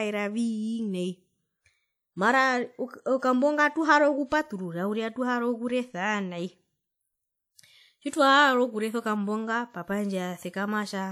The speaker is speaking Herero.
vii naiye mara okambo nga atuharoro okupaturura uriri atuharoro okuresa naiye tjitwaharora okuresaokambo nga papa wandje asekama atja